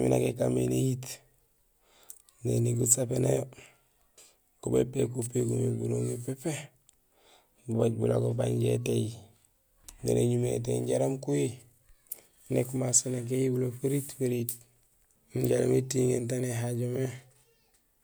miin nak ékaan mé néyiit: néni gasapéné yo, go bépéék upégum yo burooŋ wo pépé, babaaj bulago banja étééy, naan éñumé étééy jaraam kuhi, nékumasé nak iyibulo feriit feriit jaraam étiŋéén taan éhajomé,